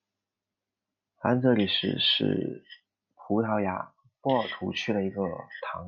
凡泽里什是葡萄牙波尔图区的一个堂